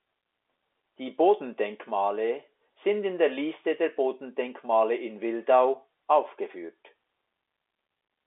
Die Bodendenkmale sind in der Liste der Bodendenkmale in Wildau aufgeführt.